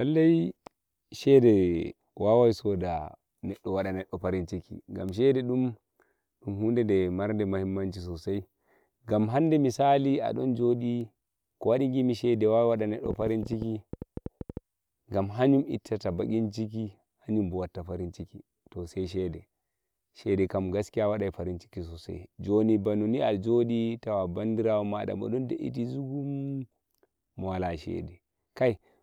lallai shede wawai soda neddo wada neddo farinciki gam shede dum don hude de marde muhimmanci sosai sai gam hande misali adon jodi kowadi gimmi shede wawai o wadai neddo farin ciki gam hanum ittata bakinciki haccin ittake bakin ciki hanunbo watta farinciki to sai shede shede kam gaskiya wadai farinciki sosai joni banomin joni ta bandirawoada eh jeɗi shiru gam mowala shede